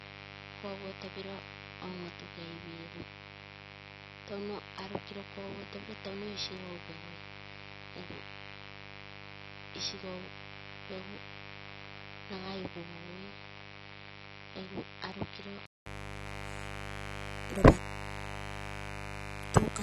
kuguotopiro on otukeigui touno isigou peguui egu isigou egu nai ugupugai, egu arukiroo ropa tuu